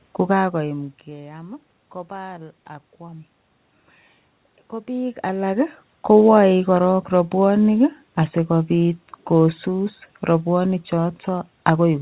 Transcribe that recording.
kokakoyam keyam kobal am kwam, ko biik alak kowoe korok robwonik asikobit kosus robwonichoto akoi